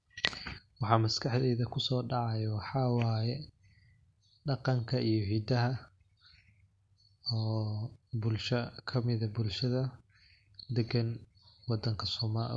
Waxa maskax deyda kusocacayo waxa waye, daqanka iyo hidaha oo bulsha kamid eh bulshada degen